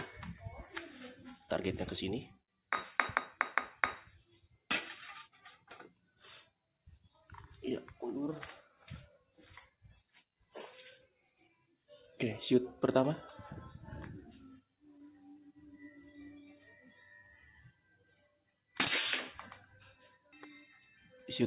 Targetnya ke sini Iya mundur Oke shoot pertama Shoot